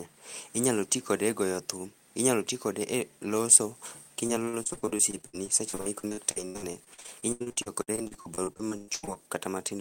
Inyalo ti kode e goyo thum, inyalo ti kode e loso, kinyalo loso kod osiepeni seche ma i connect e e internet. Inyalo tiyo kode e ndiko barupe machuok kata